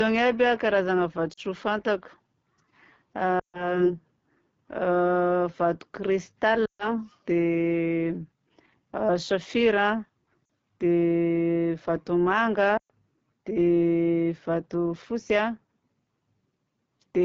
Itony aby a karazagna vatosoa fantako: vato crystal a, dia saphir a, dia vatomanga, dia vatofotsy a,